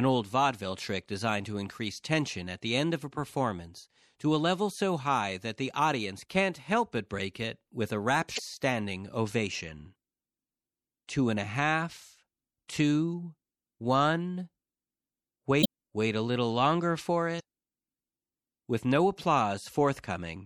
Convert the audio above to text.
old vaudeville trick designed to increase tension at the end of a performance, to a level so high that the audience can't help but break it with a rapturous standing ovation. Two and a half, two, one, wait wait a little longer for it. With no applause forthcoming,